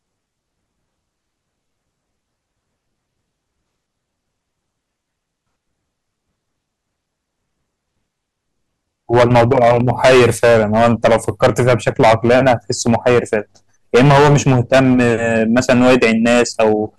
هو الموضوع محير فعلا هو انت لو فكرت فيها بشكل عقلاني هتحسه محير فعلا يا اما هو مش مهتم آه، مثلا إن هو يدعي الناس او